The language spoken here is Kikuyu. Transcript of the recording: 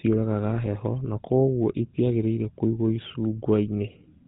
ciũragaga heho na kwoguo itiagĩrĩire kũigwo icungwa-inĩ.